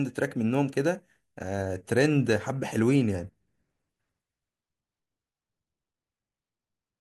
تراك منهم كده آه ترند حبة حلوين يعني